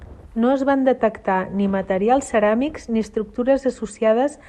No es van detectar ni materials ceràmics ni estructures associades a